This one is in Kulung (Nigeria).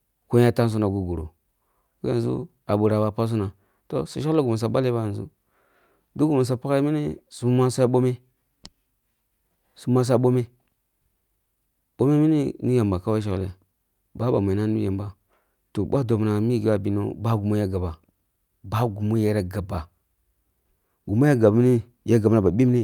ko yen tah sono gor-goro, toh yanzu a’bira ba aya pasuna toh su shagle gimi su ɓale yanzu, duk gimi suya ʒa ɓake-mini suma su ya ɓome, suma suya bome, ɓome mini ni yamba kawai ya shagle, ba bwa-mi ya nabi yamba toh a dobna mi gyo a’ bino ba gumi ya gabba babu, gumi yara gabba gumi ya gab-mini ya gabna ba ɓimne